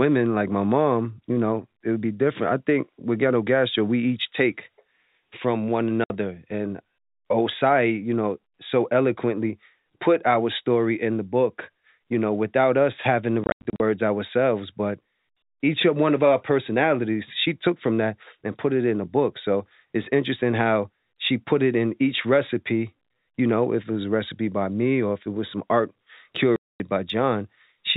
women like my mom, you know, it would be different. I think with Ghetto Gastro, we each take from one another. And Osayi, you know, so eloquently put our story in the book, you know, without us having to write the words ourselves. But each one of our personalities, she took from that and put it in a book. So it's interesting how she put it in each recipe, you know, if it was a recipe by me or if it was some art curated by Jon, she